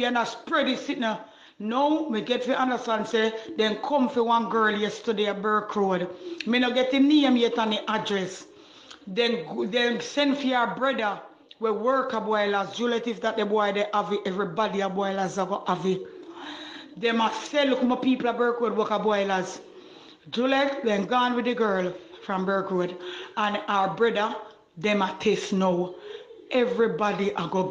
are not spread it sitting now. No, me get for understand say, then come for one girl yesterday at Burke Road. Me not get the name yet on the address. Then, then send for your brother we work a boilers, If that the boy they have it, everybody a boilers are have it. They must say, look, my people at Berkwood work a boilers. Julie then gone with the girl from Berkwood and our brother, them a taste now. Everybody I go